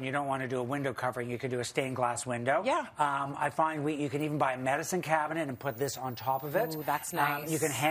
and you don't want to do a window covering. You can do a stained glass window. Yeah. Um, I find we, you can even buy a medicine cabinet and put this on top of it. Ooh, that's um, nice. Um, you can hang